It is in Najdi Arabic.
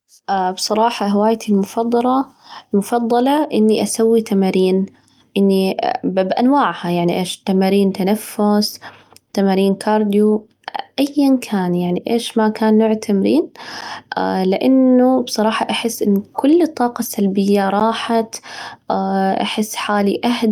بصراحة هوايتي المفضلة المفضلة إني أسوي تمارين، إني بأنواعها، يعني إيش؟ تمارين تنفس، تمارين كارديو، إيا كان يعني إيش ما كان نوع التمرين، لأنه بصراحة أحس أنه كل الطاقة السلبية راحت، أحس حالي